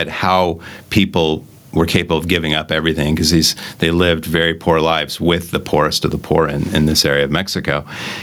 how people were capable of giving up everything because these they lived very poor lives with the poorest of the poor in, in this area of Mexico.